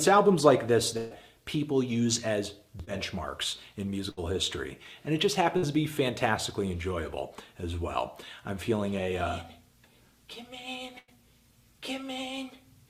it's albums like this that people use as benchmarks in musical history. And it just happens to be fantastically enjoyable as well. I'm feeling a... Uh, Come on.